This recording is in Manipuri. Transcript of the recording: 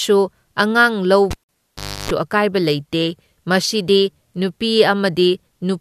ꯑꯉꯥꯡ ꯂꯧꯕꯗ ꯑꯀꯥꯏꯕ ꯂꯩꯇꯦ, ꯃꯁꯤꯗꯤ ꯅꯨꯄꯤ ꯑꯃꯗꯤ